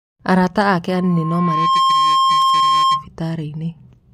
Arata ake anini nĩo maretĩkĩririo kũmũcerera thibitarĩinĩ.